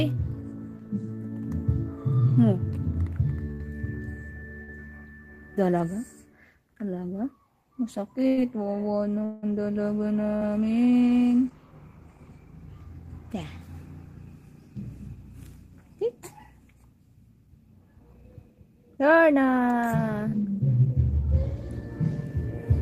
Hmm. Dalaga? Dalaga? Masakit. Wawa naman dalaga namin. Yeah. 这儿呢。